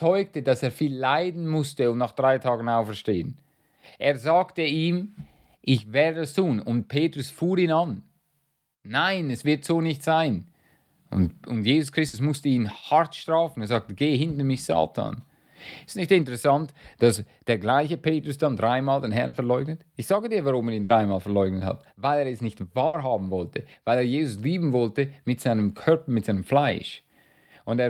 bezeugte, dass er viel leiden musste und nach drei Tagen auferstehen. Er sagte ihm, ich werde es tun. Und Petrus fuhr ihn an. Nein, es wird so nicht sein. Und, und Jesus Christus musste ihn hart strafen. Er sagte, geh hinter mich, Satan. Ist nicht interessant, dass der gleiche Petrus dann dreimal den Herrn verleugnet? Ich sage dir, warum er ihn dreimal verleugnet hat. Weil er es nicht wahrhaben wollte, weil er Jesus lieben wollte mit seinem Körper, mit seinem Fleisch und er